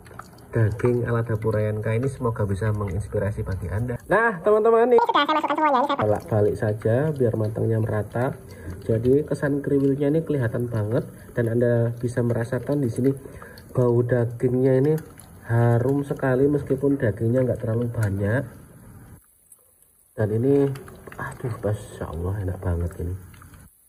daging ala dapur Rayanka ini semoga bisa menginspirasi bagi Anda. Nah, teman-teman, ini sudah saya masukkan semuanya. Ini saya balik-balik saja biar matangnya merata. Jadi, kesan kriwilnya ini kelihatan banget dan Anda bisa merasakan di sini bau dagingnya ini harum sekali meskipun dagingnya nggak terlalu banyak. Dan ini aduh, Masya Allah enak banget ini.